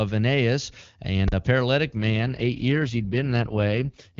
of Aeneas and a paralytic man. Eight years he'd been that way.